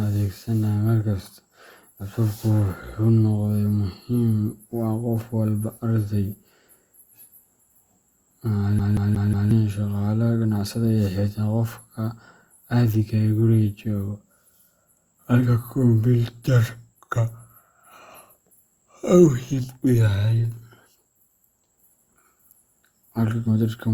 adeegsankaro meel kasta, laptopku wuxuu noqday qalab muhiim u ah qof walba arday, macallin, shaqaale, ganacsade, iyo xitaa qofka caadiga ah ee guriga jooga. Halka kombiyuutarka